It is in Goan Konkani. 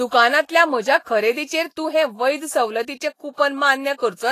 दुकानांतल्या म्हज्या खरेदीचेर तूं हें वैध सवलतीचें कूपन मान्य करचोना